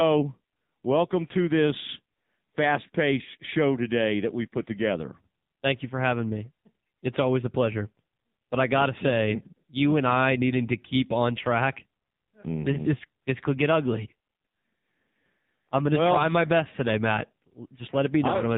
show. Welcome to this fast-paced show today that we've put together. Thank you for having me. It's always a pleasure. But I gotta say, you and I needing to keep on track. Mm-hmm. This this could get ugly. I'm going to well, try my best today, Matt. Just let it be known. I, am going